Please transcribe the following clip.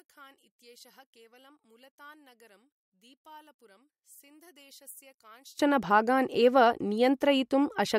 ख़िज़्रख़ान् इत्येषः केवलं मुलतान् नगरं, दीपालपुरं, सिन्ध देशस्य कांश्चन भागान् एव नियन्त्रयितुम्